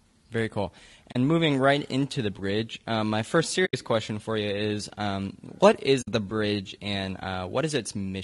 Very cool. And moving right into the bridge, um, my first serious question for you is um, what is the bridge and uh, what is its mission?